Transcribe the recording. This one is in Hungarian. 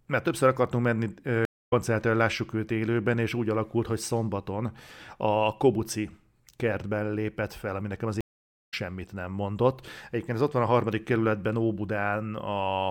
mert többször akartunk menni koncertre, lássuk őt élőben, és úgy alakult, hogy szombaton a Kobuci kertben lépett fel, ami nekem az semmit nem mondott. Egyébként ez ott van a harmadik kerületben, Óbudán, a